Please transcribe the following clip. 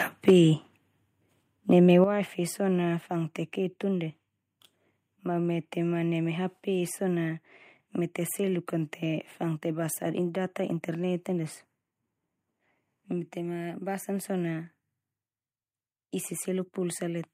HP. Neme Wi-Fi so na fangte ketun ndia, ma mete ma neme HP so na mete seluk kan le te fangte basa data internet a ndia so. Mete ma Basan so na isi seluk pulsa le